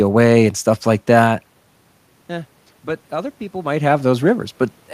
you away and stuff like that. Yeah, but other people might have those rivers. But